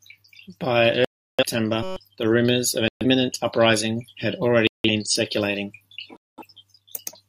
By early September, the rumors of an imminent uprising had already been circulating.